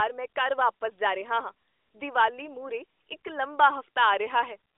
ਮੈਂ ਘਰ ਵਾਪਸ ਜਾ ਰਿਹਾ ਹਾਂ। ਦੀਵਾਲੀ ਮੂਹਰੇ ਇੱਕ ਲੰਬਾ ਹਫ਼ਤਾ ਆ ਰਿਹਾ ਹੈ।